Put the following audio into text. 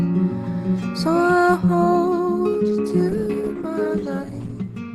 So I hope.